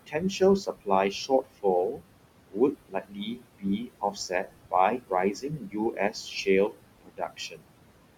potential supply shortfall would likely be offset by rising U S shale production